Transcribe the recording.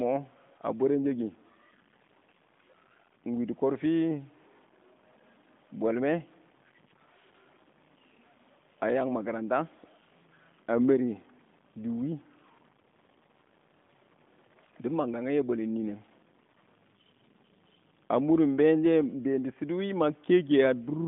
mɔ A bwɛrɛnshɛ kɪ, ɪng wɪ dɪ kɔrfɪ bwɛlmwɛ a yang makaranta a mɛrɪ dɪ, dɪ mangkangɛ yɛ bwɛlɪn nineng a mʊrɪn be ɪng shɛ mɪ been dɪ shɪdɔ wɪ ma kɛkɛ wɪ a dʊr